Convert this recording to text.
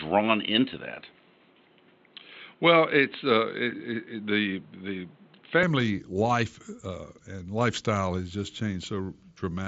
drawn into that. Well, it's uh, it, it, the the family life uh, and lifestyle has just changed so